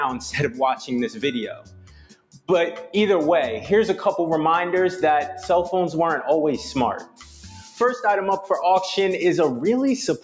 instead of watching this video. But either way, here's a couple reminders that cell phones weren't always smart. First item up for auction is a really